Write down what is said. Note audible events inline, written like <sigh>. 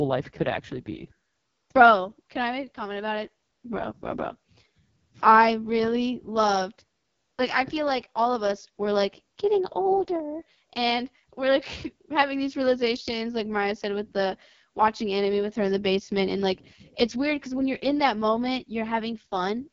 life could actually be. Bro, can I make a comment about it? Bro, bro, bro. I really loved like I feel like all of us were like getting older and we're like <laughs> having these realizations like Mariah said with the watching anime with her in the basement and like it's weird cuz when you're in that moment you're having fun